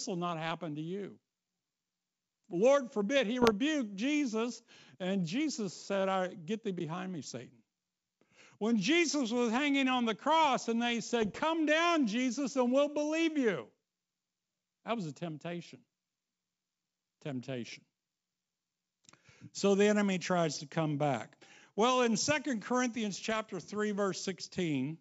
will not happen to you. Lord forbid, he rebuked Jesus, and Jesus said, I, Get thee behind me, Satan. When Jesus was hanging on the cross and they said, Come down, Jesus, and we'll believe you, that was a temptation. Temptation. So the enemy tries to come back. Well, in 2 Corinthians chapter 3, verse 16,